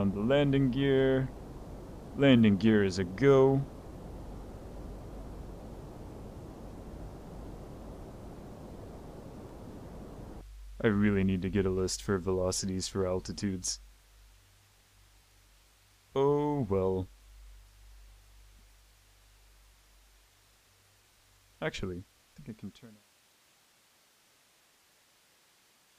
the landing gear. Landing gear is a go. I really need to get a list for velocities for altitudes. Oh well. Actually, think I can turn on my... Well,